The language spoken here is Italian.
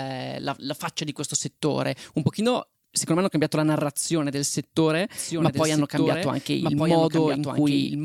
eh, la, la faccia di questo settore, un pochino secondo me hanno cambiato la narrazione del settore, ma poi hanno cambiato anche il modo in cui